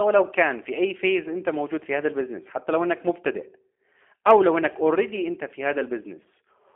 ولو كان في أي فيز أنت موجود في هذا البزنس حتى لو أنك مبتدئ أو لو أنك اوريدي أنت في هذا البزنس